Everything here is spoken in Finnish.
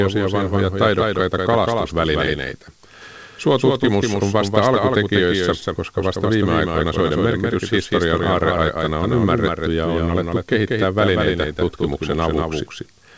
vuosia vanhoja taidokkaita kalastusvälineitä. Suotutkimus on vasta alkutekijöissä, koska vasta viime aikoina soiden merkitys historian aarreaittana on ymmärretty ja on alettu kehittää välineitä tutkimuksen avuksi.